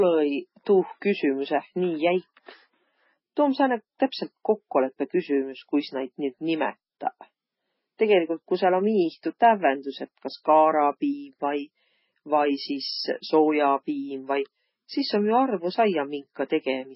olõ-i tuuh küsümüseh nii jäik. Tuu om sääne täpselt kokkoleppeküsümüs, kuis naid nüüd nimetäq. Tegeligult ku sääl om iih tuu tävvendüs, et kas kaarapiim vai vai sis sojapiim vai sis om ju arvo saiaq, minka tegemist.